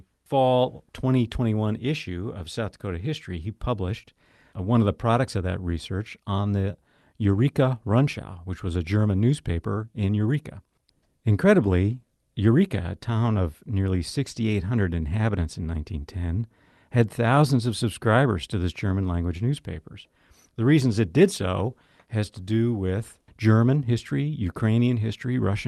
fall 2021 issue of South Dakota History, he published uh, one of the products of that research on the Eureka Rundschau, which was a German newspaper in Eureka. Incredibly, Eureka, a town of nearly 6,800 inhabitants in 1910, had thousands of subscribers to this German language newspapers. The reasons it did so has to do with German history, Ukrainian history, Russian